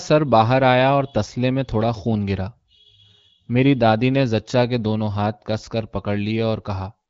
سر باہر آیا اور تسلے میں تھوڑا خون گرا میری دادی نے زچہ کے دونوں ہاتھ کس کر پکڑ لیے اور کہا